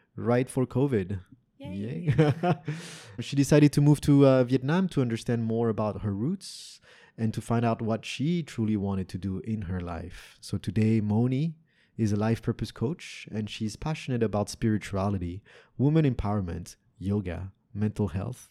right for COVID. Yay. Yay. she decided to move to uh, Vietnam to understand more about her roots and to find out what she truly wanted to do in her life. So today, Moni is a life purpose coach and she's passionate about spirituality, woman empowerment, yoga, mental health,